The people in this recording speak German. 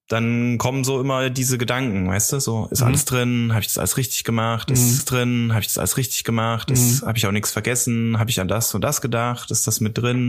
dann kommen so immer diese Gedanken, weißt du, so ist mhm. alles drin, habe ich das alles richtig gemacht, ist mhm. habe ich auch nichts vergessen, habe ich an das und das gedacht, ist das mit drin,